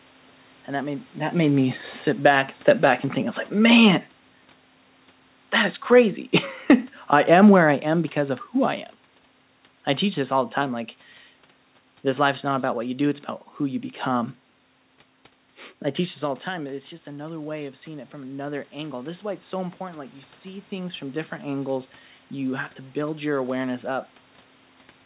And that made that made me sit back, step back and think. I was like, "Man, that is crazy." I am where I am because of who I am. I teach this all the time. Like, this life's not about what you do, it's about who you become. I teach this all the time. It's just another way of seeing it from another angle. This is why it's so important. Like, you see things from different angles, you have to build your awareness up.